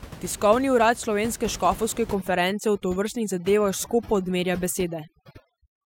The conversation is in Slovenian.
Tiskovni urad Slovenske škofovske konference o tovrstnih zadevah skopo odmerja besede.